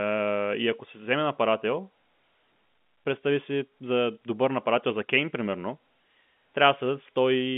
И ако се вземе напарател, представи си за добър напарател за Кейн, примерно, трябва да се дадат 120,